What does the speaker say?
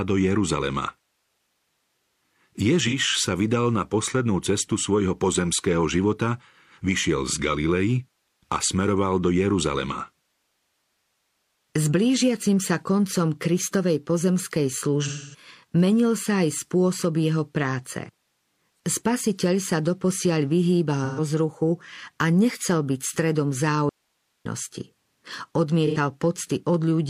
do Jeruzalema Ježiš sa vydal na poslednú cestu svojho pozemského života, vyšiel z Galilei a smeroval do Jeruzalema. S blížiacim sa koncom Kristovej pozemskej služby menil sa aj spôsob jeho práce. Spasiteľ sa doposiaľ vyhýbal rozruchu a nechcel byť stredom záujmu verejnosti Odmietal pocty od ľudí